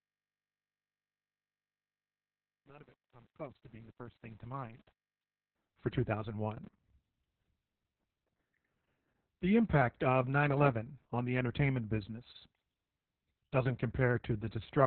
All of it happens this year. None of it comes close to being the first thing to mind for 2001. The impact of 9 11 on the entertainment business doesn't compare to the destruction